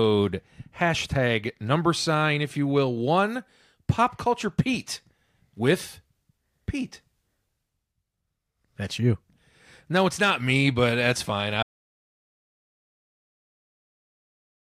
hashtag number sign, if you will, one pop culture Pete with Pete. That's you. No, it's not me, but that's fine. I've